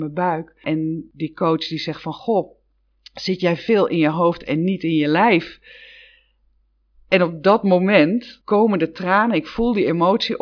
mijn buik. En die coach die zegt van, goh, zit jij veel in je hoofd en niet in je lijf? En op dat moment komen de tranen, ik voel die emotie